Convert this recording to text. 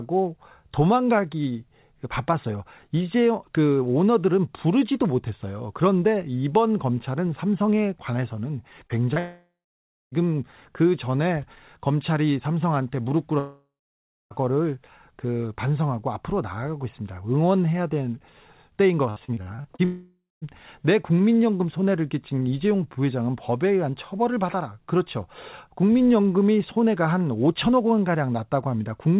도망가기 바빴어요. 이제 그 오너들은 부르지도 못했어요. 그런데 이번 검찰은 삼성에 관해서는 굉장히 지금 그 전에 검찰이 삼성한테 무릎 꿇었던 과거를 그 반성하고 앞으로 나아가고 있습니다. 응원해야 될 때인 것 같습니다. 내 국민연금 손해를 끼친 이재용 부회장은 법에 의한 처벌을 받아라. 그렇죠. 국민연금이 손해가 한 5천억 원가량 났다고 합니다. 국민